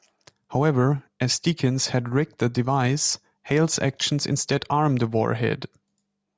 However, as Deakins had rigged the device, Hale's actions instead arm the warhead.